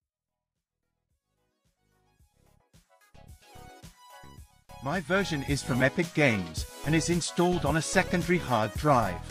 My version is from Epic Games, and is installed on a secondary hard drive.